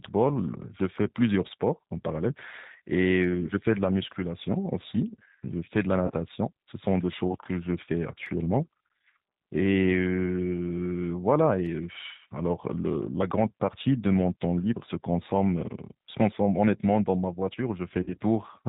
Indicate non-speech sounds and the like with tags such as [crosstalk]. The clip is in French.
football, je fais plusieurs sports en parallèle et euh, je fais de la musculation aussi. Je fais de la natation. Ce sont deux choses que je fais actuellement. Et euh, voilà, et euh, alors le- la grande partie de mon temps libre se consomme, euh, se consomme honnêtement dans ma voiture. Je fais tours [laughs]